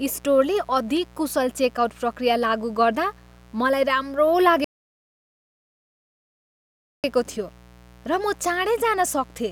स्टोरले अधिक कुशल चेकआउट प्रक्रिया लागु गर्दा म राम्रो लागेको थियो, र म चाँडै जान सक्थेँ।